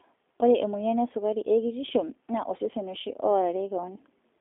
Ore emoyian esukari ekitisho naa osesen oshi oorare kewon.